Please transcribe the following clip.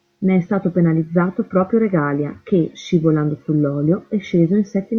Ne è stato penalizzato proprio Regalia che, scivolando sull'olio, è sceso in settima